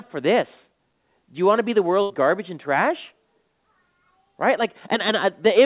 up for this? Do you want to be the world's garbage and trash? right? Like, and, and uh, the